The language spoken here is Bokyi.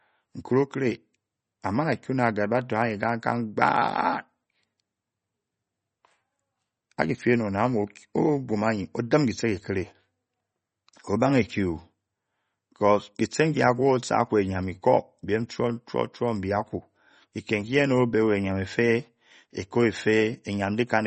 lar be mufiy onel ochi o dem mepa ketor intue baneh oyan mye ko etur